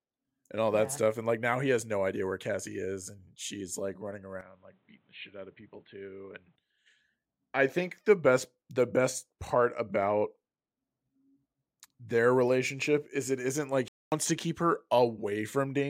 And all that yeah. stuff and like now he has no idea where Cassie is and she's like running around like beating the shit out of people too and I think the best the best part about their relationship is it isn't like wants to keep her away from